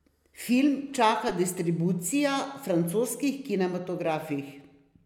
Film čaka distribucija v francoskih kinematografih.